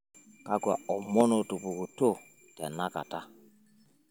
kakua omon ootupukutuo tenakata